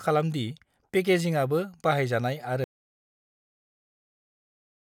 खालाम दि पेकेजिंआबो बाहायजानाय आरो